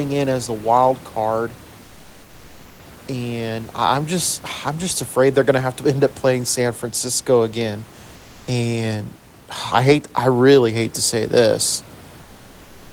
in as the wild card. And I'm just I'm just afraid they're gonna have to end up playing San Francisco again. And I hate I really hate to say this.